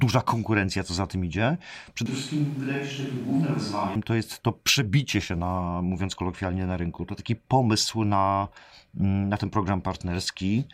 duża konkurencja, co za tym idzie. Przede wszystkim wydaje mi się, że takim głównym wyzwaniem to jest to przebicie się na, mówiąc kolokwialnie, na rynku. To taki pomysł na, mm, na ten program partnerski